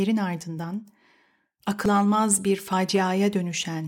ardından akıl almaz bir faciaya dönüşen,